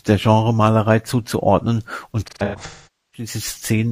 der Genremalerei zuzuordnen und zeigen fast ausschließlich Szenen